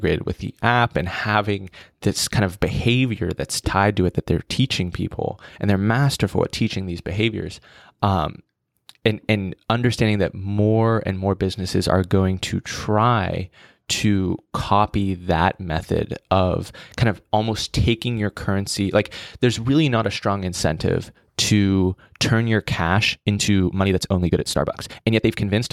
integrated with the app and having this kind of behavior that's tied to it that they're teaching people and they're masterful at teaching these behaviors. Um, and, and understanding that more and more businesses are going to try to copy that method of kind of almost taking your currency. Like, there's really not a strong incentive to turn your cash into money that's only good at Starbucks. And yet they've convinced